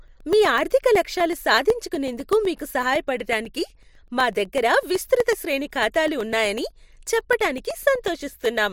మీ ఆర్థిక లక్ష్యాలు సాధించుకునేందుకు మీకు సహాయపడటానికి, మా దగ్గర విస్తృత శ్రేణి ఖాతాలు ఉన్నాయని చెప్పటానికి సంతోషిస్తున్నాం.